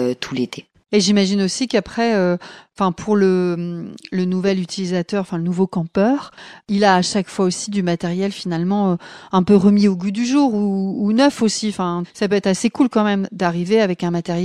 tout l'été. Et j'imagine aussi qu'après, euh, enfin pour le, le, nouvel utilisateur, enfin le nouveau campeur, il a à chaque fois aussi du matériel finalement euh, un peu remis au goût du jour ou, neuf aussi. Enfin, ça peut être assez cool quand même d'arriver avec un matériel